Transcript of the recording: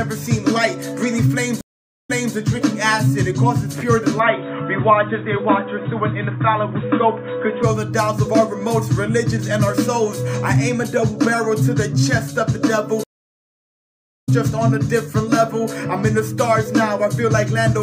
never seen light. Breathing flames and drinking acid, it causes pure delight. We watch as they watch us through an infallible scope. Control the dials of our remotes, religions, and our souls. I aim a double barrel to the chest of the devil, just on a different level level. I'm in the stars now, I feel like Lando